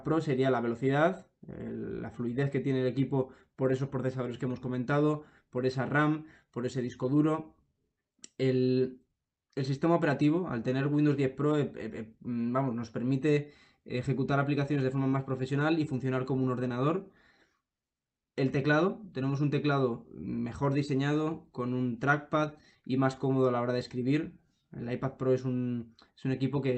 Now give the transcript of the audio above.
Pro sería la velocidad, la fluidez que tiene el equipo por esos procesadores que hemos comentado, por esa RAM, por ese disco duro, el, el sistema operativo, al tener Windows 10 Pro, eh, eh, eh, mm, vamos, nos permite ejecutar aplicaciones de forma más profesional y funcionar como un ordenador. El teclado, tenemos un teclado mejor diseñado, con un trackpad y más cómodo a la hora de escribir. El iPad Pro es un, es un equipo que